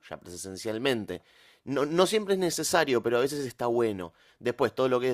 ya presencialmente. No, no siempre es necesario, pero a veces está bueno. Después, todo lo que